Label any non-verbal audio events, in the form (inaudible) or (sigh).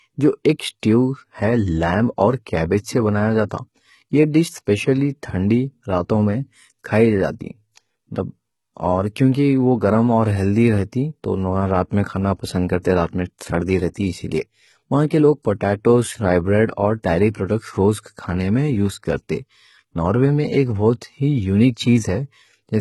جو ایک اسٹیو ہے لیمب اور کیبج سے بنایا جاتا۔ یہ ڈِش سپیشلی تھنڈی راتوں میں کھائی جاتی (hesitation) اور کیوں کہ وہ گرم اور ہیلدی رہتی تو لوگاں رات میں کھانا پسند کرتے۔ رات میں سردی رہتی اسی لیے وہاں کے لوگ پوٹیٹوز، رائی بریڈ اور ڈیری پروڈکٹس روز کھانے میں یوز کرتے۔ نوروی میں ایک بہت ہی یونیک چیز ہے